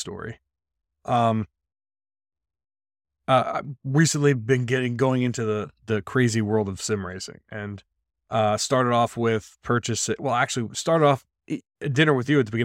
backstory. Um, uh, I've recently been getting going into the the crazy world of sim racing, and uh, started off with purchase. Well, actually, started off dinner with you at the beginning